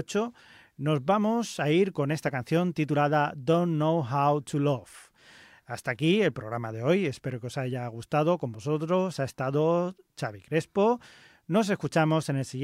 nos vamos a ir con esta canción titulada Don't Know How to Love. Hasta aquí el programa de hoy. Espero que os haya gustado. Con vosotros ha estado Xavi Crespo. Nos escuchamos en el